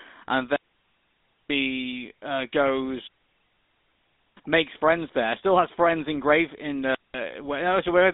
and she uh, goes makes friends there, still has friends in Grave in. Uh, oh, so by